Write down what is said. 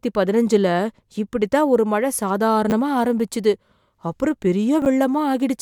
பதினஞ்சுல இப்படித் தான் ஒரு மழ சாதாரணமா ஆரம்பிச்சது, அப்புறம் பெரிய வெள்ளமா ஆகிடுச்சு.